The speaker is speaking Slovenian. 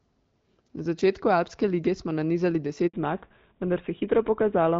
Na začetku Alpske lige smo nanizali deset zmag, vendar se je hitro pokazalo,